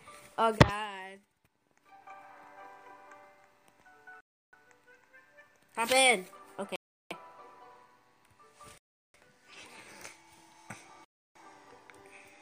God. Hop in. Okay.